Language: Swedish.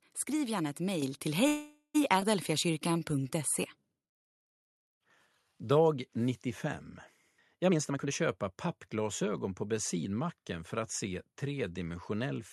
skriv gärna ett mejl till hejfiladelfiakyrkan.se. Dag 95. Jag minns när man kunde köpa pappglasögon på bensinmacken för att se tredimensionell film